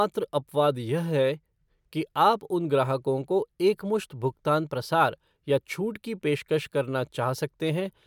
अपवाद यह है कि आप उन ग्राहकों को एकमुश्त भुगतान प्रसार या छूट की पेशकश करना चाह सकते हैं,